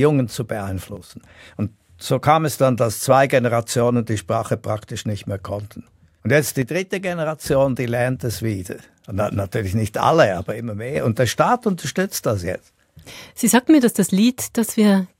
Jungen zu beeinflussen. Und so kam es dann, dass zwei Generationen die Sprache praktisch nicht mehr konnten. Und jetzt die dritte Generation, die lernt es wieder. Na, natürlich nicht alle, aber immer mehr. Und der Staat unterstützt das jetzt. Sie sagten mir, dass das Lied, das wir